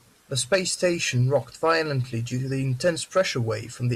The space station rocked violently due to the intense pressure wave from the